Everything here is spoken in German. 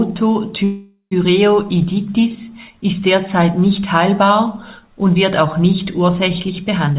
Hashimoto-Thyreoiditis ist derzeit nicht heilbar und wird auch nicht ursächlich behandelt.